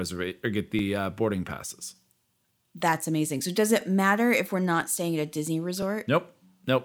reservation or get the uh, boarding passes. That's amazing. So does it matter if we're not staying at a Disney resort? Nope. Nope,